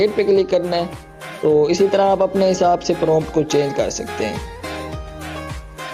पे क्लिक करना है तो इसी तरह आप अपने हिसाब से प्रॉम्प्ट को चेंज कर सकते हैं